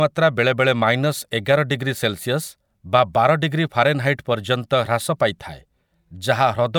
ତାପମାତ୍ରା ବେଳେବେଳେ ମାଇନସ୍ ଏଗାର ଡିଗ୍ରୀ ସେଲ୍‌ସିୟସ୍ ବା ବାର ଡିଗ୍ରୀ ଫାରେନ୍‌ହାଇଟ୍ ପର୍ଯ୍ୟନ୍ତ ହ୍ରାସ ପାଇଥାଏ, ଯାହା